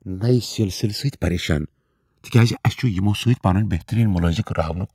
نیِہ سلسلہٕ سۭتۍ پریشان، تکیاز اسہ چھ یمو سۭتۍ پنٕنہِ بہترین ملٲزم راونُك